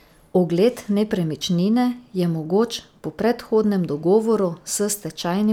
Ogled nepremičnine je mogoč po predhodnem dogovoru s stečajnim